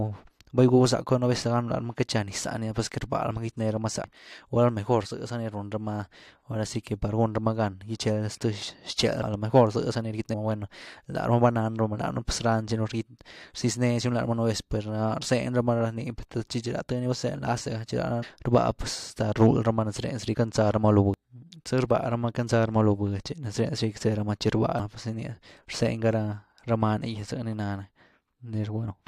val gy-gwyw zacu lá ramá katxa niz záni pues es que rbáa’ rama ni kagyt né ráma zá nii, gulá mejor zy zani run ramá ahora si que par gún ramá gan gytcheld xth txéel a lo mejorzy, za ni rgytné rama, bueno, lá rama vá nan rama, danuny pues ránzy nu’, rxyz nee zy nu lá ramá nu’ vez, per áh, rzëny rama rá nii, per txi la tuby nii vazéh nlaz’e gani, txi la rany rbá ah pues hasta rúld rama nez ré, nez riky ckanzá ramá loo vë’h, zy rbáa ramá ckanza ramá lo vë’h txi nez ré, nez riky zé ramá txi rbá’h ramá mer za nya rzeny gá ra many gy zë nii ná ni rgwy nu’.